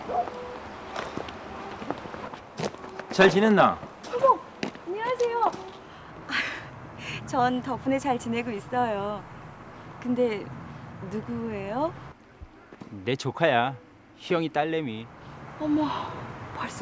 잘 지냈나? 전 덕분에 잘 지내고 있어요. 근데 누구예요? 내 조카야. 희영이 딸내미. 어머, 벌써